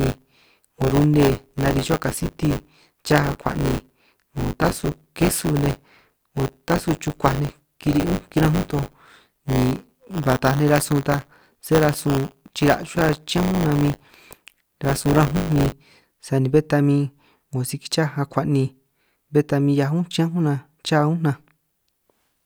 nin 'ngo rune nari chuhua kasiti cha akuan' nin, 'ngo tasu kesu nej, 'ngo tasu chukuaj nej, kiri' únj kiranj únj toj ni ba taaj nej rasun ta sé rasun chira' chuhua chiñánj únj na min rasun ránj únj min, sani bé ta min 'ngo si kichaj akuan' nin bé ta min 'hiaj únj chiñánj únj nan chá únj nan.